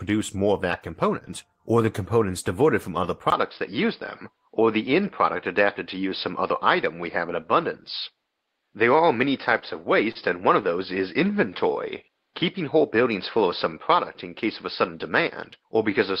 produce more of that component, or the components diverted from other products that use them, or the end product adapted to use some other item we have in abundance. There are many types of waste, and one of those is inventory, keeping whole buildings full of some product in case of a sudden demand, or because of some sudden